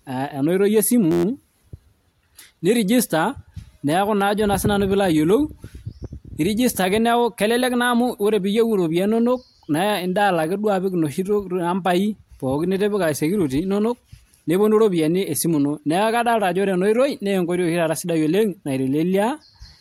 aa ena oitoi esimu niregister neeku kelelek amu ore pee eyieu eropiani enono naa edial ake apik enoshi ambia pookin nitipika security nepuonu eropiani esimu enoneeku kadolita Ajo ore ena oitoi naa enkoitoi naitelelia